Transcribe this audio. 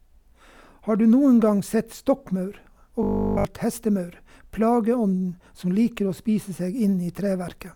Har du noen gang sett stokkmaur , også kalt hestemaur, plageånden som liker å spise seg inn i treverket?